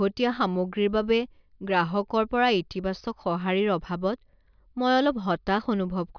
শেহতীয়া সামগ্ৰীৰ বাবে গ্ৰাহকৰ পৰা ইতিবাচক সঁহাৰিৰ অভাৱত মই অলপ হতাশ অনুভৱ